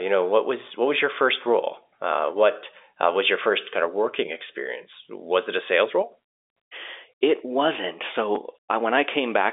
you know what was what was your first role? Uh, what uh, was your first kind of working experience? Was it a sales role? It wasn't. So uh, when I came back